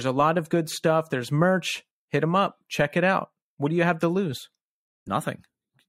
a lot of good stuff, there's merch. Hit them up, check it out. What do you have to lose? Nothing.